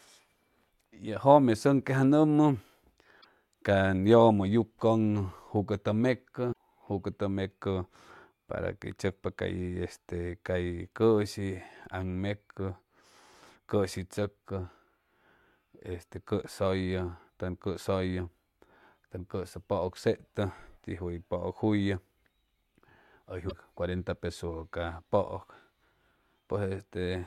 Ye jome songuejongomu caj yomu jucon’o jucuto meco jucuto meco para que tsocpa cay este cay coshi onmeco coshi tsoco tjuyu porc juju oy cosuyo tung coso puec seto jue este oy tsoco cuarenta peso ca puec jue oy